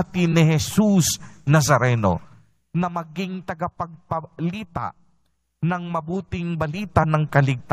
atin ni Jesus Nazareno na maging tagapagpalita ng mabuting balita ng